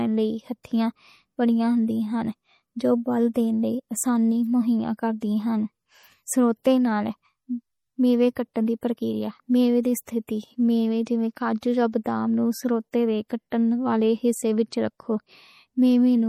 فرینڈلی ہتھیا ہوندی ہے۔ جو بال ٹین لئی آسانی مہیا کردی ہوندی ہے۔ سوؤتہ نالے میوے کٹّن دی پرکریا میوے دِسدی ہے۔ میوے جی میوے کاجو جَ بادام نوں سوؤتے دے کٹّن والے حصے وچ رکھو۔ میوے نوں